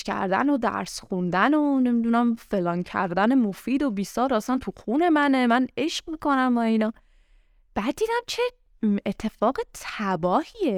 کردن و درس خوندن و نمیدونم فلان کردن مفید و بیسار اصلا تو خون منه من عشق میکنم با اینا بعد دیدم چه اتفاق تباهیه